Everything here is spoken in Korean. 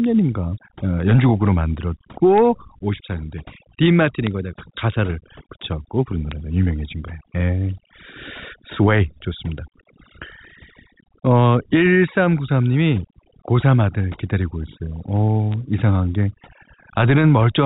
어, 연주곡으로 만들었고 54년대 딘마틴이 거기다 가사를 붙여갖고 부른 노래가 유명해진 거예요. 에, 예. 스웨이 좋습니다. 어 1393님이 고3 아들 기다리고 있어요. 오 어, 이상한 게 아들은 멀쩡한